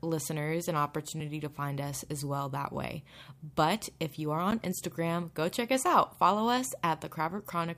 listeners an opportunity to find us as well that way. But if you are on Instagram, go check us out. Follow us at the Crawford Chronicles